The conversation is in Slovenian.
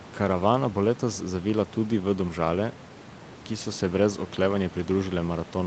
Karavana bo letos zavila tudi v Domžale, ki so se brez oklevanja pridružile Maratonu